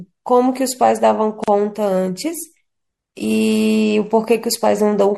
como que os pais davam conta antes? e o porquê que os pais não dão